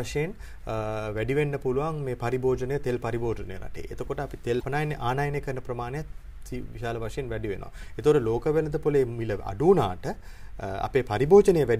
වශයෙන් වැඩිවෙන්න පුළුවන් මේ පරිභෝජනය තෙල් පරිභෝජනය රටේ. එතකොට අපි තෙල් අපනයන ආනයනය කරන ප්‍රමාණය විශාල වශයෙන් වැඩි වෙනවා. එතකොට ලෝක වෙළඳ පොලේ මිල අඩු වුණාට අපේ පරිභෝජනය වැඩි